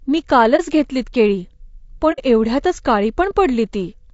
मी कालच घेतलीत केळी, पण एवढ्यातच काळी पण पडली ती.